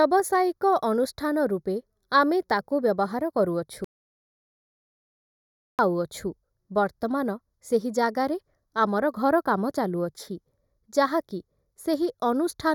ବ୍ୟବସାୟିକ ଅନୁଷ୍ଠାନ ରୂପେ ଆମେ ତାକୁ ବ୍ୟବହାର କରୁଅଛୁ ପାଉଅଛୁ ବର୍ତ୍ତମାନ ସେହି ଯାଗାରେ ଆମର ଘର କାମ ଚାଲୁଅଛି ଯାହାକି ସେହି ଅନୁଷ୍ଠାନ